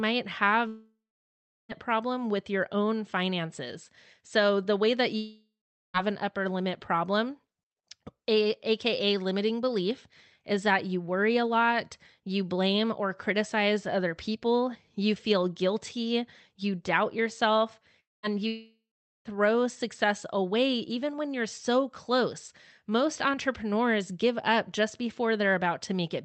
might have problem with your own finances. So, the way that you have an upper limit problem, a- AKA limiting belief, is that you worry a lot, you blame or criticize other people, you feel guilty, you doubt yourself, and you throw success away even when you're so close. Most entrepreneurs give up just before they're about to make it